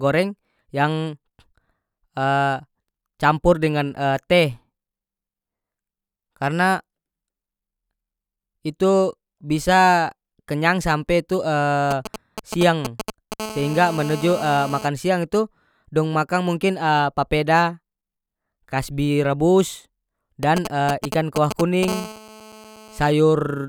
goreng yang campur dengan teh karena itu bisa kenyang sampe tu siang sehingga menuju makan siang itu dong makang mungkin papeda kasbi rabus dan ikan kuah kuning sayor